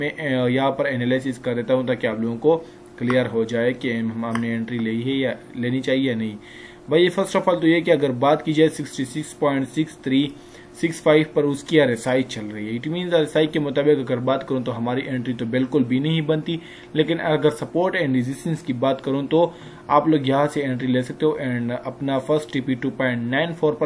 मैं यहाँ पर एनालिसिस कर देता हूँ ताकि आप लोगों को क्लियर हो जाए कि हमने एंट्री ली है या लेनी चाहिए या नहीं भाई फर्स्ट ऑफ ऑल तो ये कि अगर बात की जाए sixty six point six three six five पर उसकी आर चल रही है इट मीन आर के मुताबिक अगर बात करूँ तो हमारी एंट्री तो बिल्कुल भी नहीं बनती लेकिन अगर सपोर्ट एंड रेजिस्टेंस की बात करूँ तो आप लोग यहाँ से एंट्री ले सकते हो एंड अपना first TP two point nine four पर